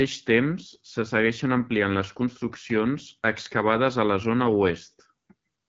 mateix temps se segueixen ampliant les construccions excavades a la zona oest.